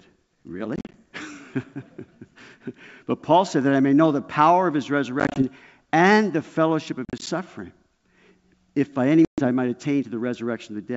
Really? but Paul said that I may know the power of his resurrection and the fellowship of his suffering, if by any I might attain to the resurrection of the